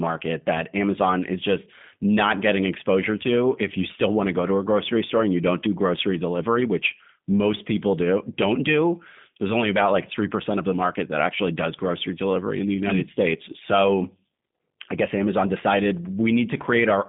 market that Amazon is just not getting exposure to. If you still want to go to a grocery store and you don't do grocery delivery, which most people do don't do. There's only about like 3% of the market that actually does grocery delivery in the mm-hmm. United mm-hmm. States. So I guess Amazon decided we need to create our